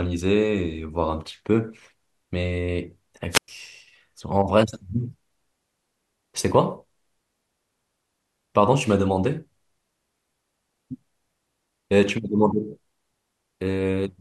s'organiser et voir un petit peu. Mais tac. En vrai, ça- c'est quoi? Pardon, tu m'as demandé? Euh, tu m'as demandé euh,